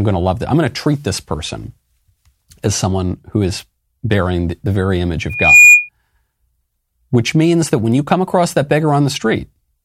going to love that. I'm going to treat this person as someone who is bearing the, the very image of God which means that when you come across that beggar on the street,